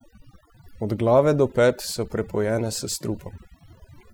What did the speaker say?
Od glave do pet so prepojene s strupom.